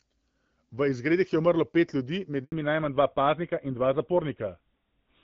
V izgredih je umrlo pet ljudi, med njimi najmanj dva paznika in dva zapornika.